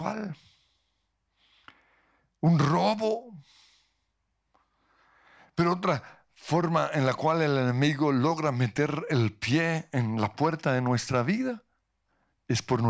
un robo. Pero otra forma en la cual el enemigo logra meter el pie en la puerta de nuestra vida es por